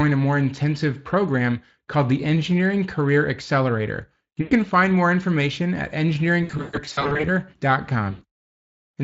a more intensive program called the Engineering Career Accelerator. You can find more information at engineeringcareeraccelerator.com.